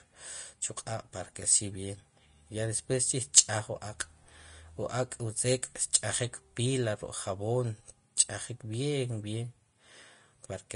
pues para que así bien, ya después chi' tch'aj wu ak', wu ak' wu tzek' tch'ajik ppila ruk' jabón, tch'ajik bien paraque